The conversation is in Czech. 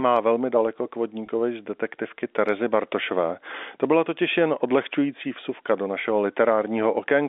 má velmi daleko k vodníkovi z detektivky Terezy Bartošové. To byla totiž jen odlehčující vsuvka do našeho literárního okénka.